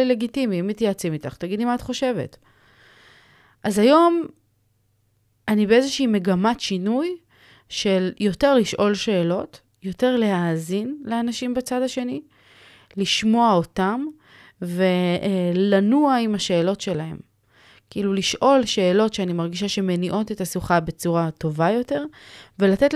לי לגיטימי, אם מתייעצים איתך, תגידי מה את חושבת. אז היום אני באיזושהי מגמת שינוי של יותר לשאול שאלות, יותר להאזין לאנשים בצד השני, לשמוע אותם ולנוע עם השאלות שלהם. כאילו לשאול שאלות שאני מרגישה שמניעות את השוחה בצורה טובה יותר, ולתת